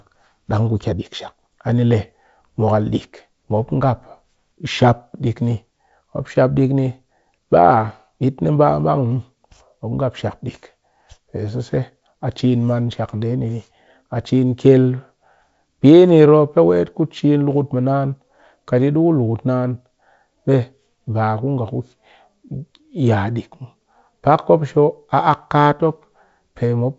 ɗang ku kiya ɗik shak a ni lee mwakal ɗik mop ngap shap ɗik ni, mop shap ɗik ni ba bit ni mba mang muw mop ngap shap ɗik, pe sise a ciin maan shak ndee ni ni, a ciin kyel mbii ni rop ta ku ciin lukut mu naan kat yi ɗi ku lukut naan ɓe ba ku ngap ku ya ɗik muw, pak mop shi a ak kaat mop pe mop